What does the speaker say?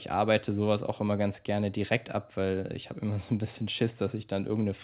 ich arbeite sowas auch immer ganz gerne direkt ab, weil ich habe immer so ein bisschen Schiss, dass ich dann irgendeine